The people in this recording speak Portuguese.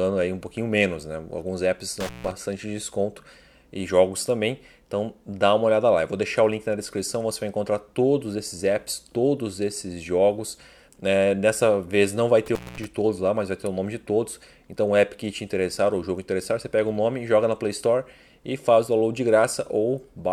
aí um pouquinho menos, né? Alguns apps estão bastante desconto e jogos também. Então dá uma olhada lá. Eu vou deixar o link na descrição, você vai encontrar todos esses apps, todos esses jogos. É, dessa vez não vai ter de todos lá, mas vai ter o nome de todos. Então, o app que te interessar ou o jogo interessar, você pega o nome, joga na Play Store e faz o download de graça ou